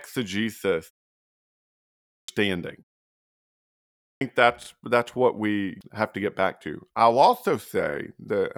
exegesis understanding, think that's that's what we have to get back to. I'll also say that